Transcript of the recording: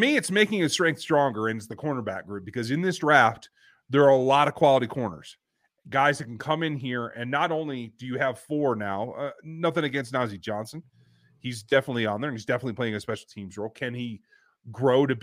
me, it's making his strength stronger, and it's the cornerback group because in this draft, there are a lot of quality corners, guys that can come in here. And not only do you have four now, uh, nothing against Nazeeh Johnson. He's definitely on there and he's definitely playing a special teams role. Can he grow to